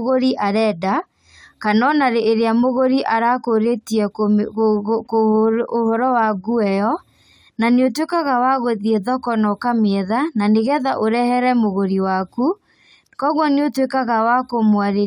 mũgũri arenda, kana o na ĩrĩa mũgũri arakũrĩtie ũhoro wa nguo ĩyo, na nĩũtuĩkaga wa gũthiĩ thoko nokamĩetha, na nĩgetha ũrehere mũgũri waku, koguo nĩũtuĩkaga wa kũmũarĩria,